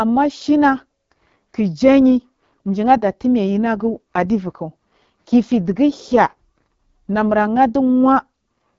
amma shina kujaiye da datume yinagu adi juki kefidigu hainga namura hyi ɗiwa a